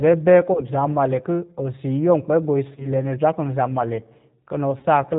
bɛ bɛ kɔ zanmalɛ kin osi yuwɔ kpɛ gɔ isiilɛ nɛ zwa kɔ̄ zanmalɛ, ku nɔ saa ki